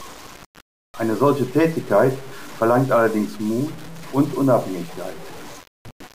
Eine solche Tätigkeit verlangt allerdings Mut und Unabhängigkeit.